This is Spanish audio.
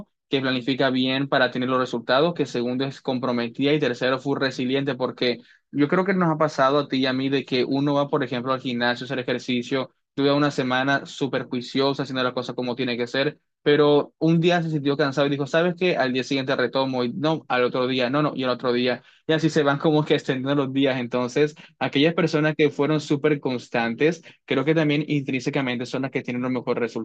que planifica bien para tener los resultados, que segundo es comprometida y tercero fue resiliente, porque yo creo que nos ha pasado a ti y a mí de que uno va, por ejemplo, al gimnasio a hacer ejercicio, tuve una semana súper juiciosa haciendo las cosas como tiene que ser, pero un día se sintió cansado y dijo, ¿sabes qué? Al día siguiente retomo y no, al otro día, no, no, y al otro día. Y así se van como que extendiendo los días. Entonces, aquellas personas que fueron súper constantes, creo que también intrínsecamente son las que tienen los mejores